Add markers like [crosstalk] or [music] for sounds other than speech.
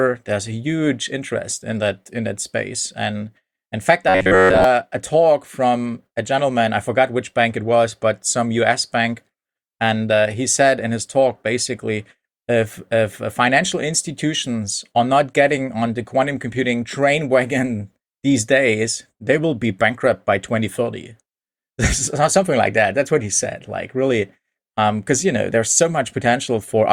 there's a huge interest in that in that space. And in fact, I heard uh, a talk from a gentleman. I forgot which bank it was, but some U.S. bank, and uh, he said in his talk basically. If, if financial institutions are not getting on the quantum computing train [laughs] wagon these days, they will be bankrupt by 2030. [laughs] something like that. That's what he said. Like, really, because um, you know there's so much potential for